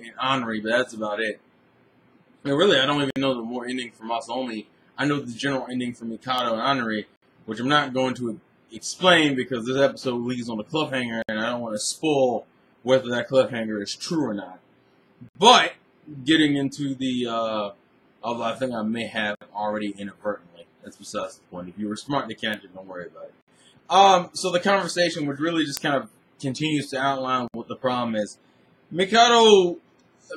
and Henri, but that's about it. And really, I don't even know the more ending from us only. I know the general ending from Mikado and Henri, which I'm not going to explain because this episode leaves on a cliffhanger, and I don't want to spoil whether that cliffhanger is true or not. But getting into the, uh, although I think I may have already inadvertently. That's besides the point. If you were smart to catch it, don't worry about it. Um, so the conversation, which really just kind of continues to outline what the problem is. Mikado